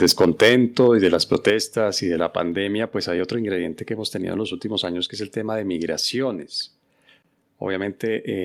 descontento y de las protestas y de la pandemia, pues hay otro ingrediente que hemos tenido en los últimos años que es el tema de migraciones. Obviamente